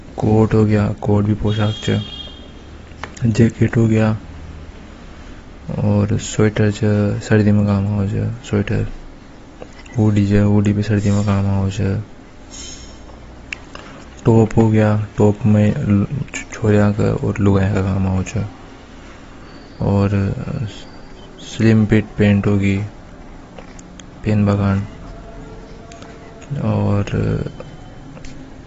कोर्ट हो गया। कोड भी पोषक च जैकेट हो गया और स्वेटर सर्दी में काम आवे हुंडी च स्वेटर में काम आवे चोरियां में टॉप हो गया। टॉप लुगाया के कम आवे च और स्लिम फिट पैंट होगी पहनना कमजोर